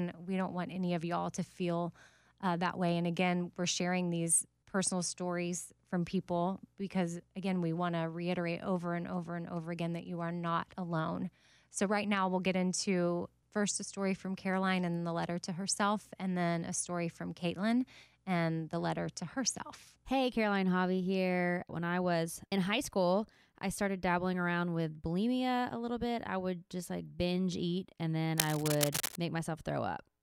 and we don't want any of y'all to feel uh, that way. And again, we're sharing these personal stories from people because again, we want to reiterate over and over and over again that you are not alone. So right now, we'll get into first a story from Caroline and the letter to herself, and then a story from Caitlin and the letter to herself. Hey, Caroline Hobby here. When I was in high school, I started dabbling around with bulimia a little bit. I would just like binge eat and then I would make myself throw up.